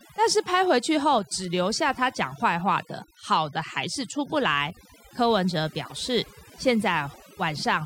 但是拍回去后只留下他讲坏话的，好的还是出不来。柯文哲表示，现在晚上